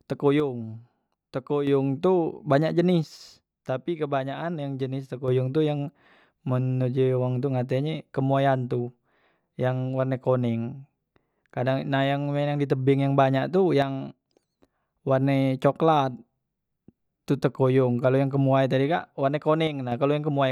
tekoyong, tekoyong tu banyak jenis tapi kebanyakan yang jenis tekoyong tu yang men uji wong tu ngatenye kemoyan tu, yang warne koneng, kadang nah yang na yang di tebing yang banyak tu yang warne coklat, tu tekoyong kalo yang kemoyan tadi kak warne koneng nah kalo kemoyan